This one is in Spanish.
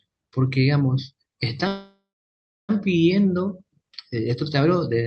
porque digamos, están pidiendo, eh, esto te hablo de-